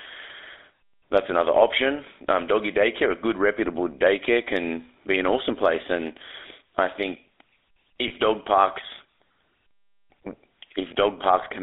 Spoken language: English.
that's another option. Um, doggy daycare, a good reputable daycare, can be an awesome place. And I think if dog parks if dog parks can